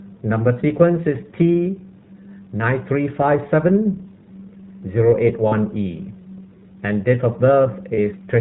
number sequence is T nine three five seven zero eight one E and date of birth is twenty